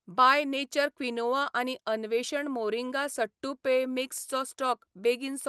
बाय nature quinoa आनी अन्वेषण moringa sattu पेय मिक्स चो स्टॉक बेगीन